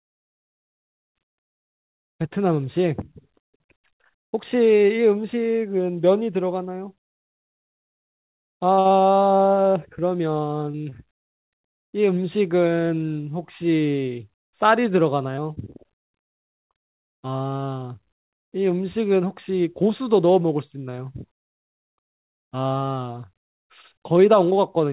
베트남 음식. 혹시 이 음식은 면이 들어가나요? 아, 그러면 이 음식은 혹시 쌀이 들어가나요? 아, 이 음식은 혹시 고수도 넣어 먹을 수 있나요? 아, 거의 다 온 것 같거든요.